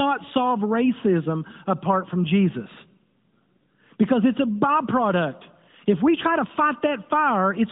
solve racism apart from Jesus because it's a byproduct. If we try to fight that fire, it's